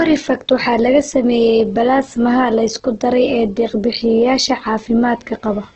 Corifact waxaa laga sameeyay balaasmaha la isku daray ee deeq-bixiyeyaasha caafimaadka qaba.